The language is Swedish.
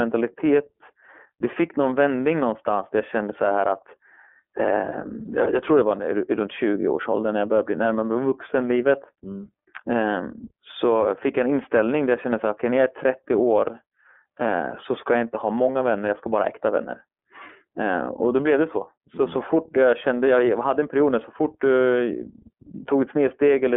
mentalitet. Det fick någon vändning någonstans där jag kände så här att eh, jag, jag, tror det var runt 20-årsåldern när jag började bli närmare vuxenlivet. Mm. Eh, så fick jag en inställning där jag kände att okay, när jag är 30 år eh, så ska jag inte ha många vänner, jag ska bara ha äkta vänner. Eh, och då blev det så. Så, mm. så fort jag kände, jag hade en period när så fort du tog ett snedsteg eller